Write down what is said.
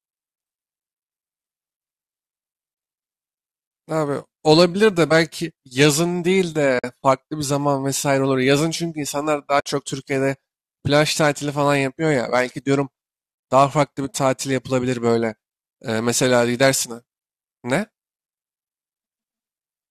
Abi olabilir de belki yazın değil de farklı bir zaman vesaire olur. Yazın çünkü insanlar daha çok Türkiye'de plaj tatili falan yapıyor ya. Belki diyorum daha farklı bir tatil yapılabilir böyle. Ee, mesela gidersin. Ne?